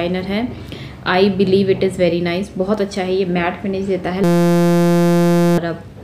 liner है I believe it is very nice बहुत अच्छा है ये मैट फिनिश देता है और अब